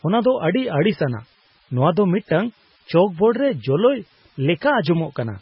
ᱚᱱᱟ ᱫᱚ ᱟᱹᱰᱤ ᱟᱹᱲᱤᱥ ᱟᱱᱟᱜ ; ᱱᱚᱶᱟ ᱫᱚ ᱢᱤᱫᱴᱟᱝ ᱪᱚᱠᱵᱳᱨᱰ ᱨᱮ ᱡᱳᱞᱳᱭ ᱞᱮᱠᱟ ᱟᱸᱡᱚᱢᱚᱜ ᱠᱟᱱᱟ ᱾